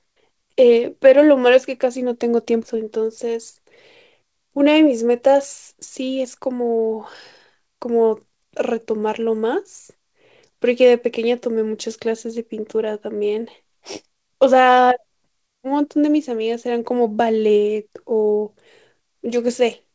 Eh, pero lo malo es que casi no tengo tiempo eso, entonces una de mis metas sí es como como retomarlo más, porque de pequeña tomé muchas clases de pintura también. O sea, un montón de mis amigas eran como ballet o yo qué sé,